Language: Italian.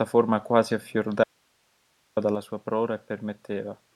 piattaforma quasi a fior di dalla sua prora e permetteva